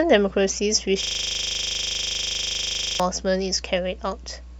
democracies restrict enforcement is carried out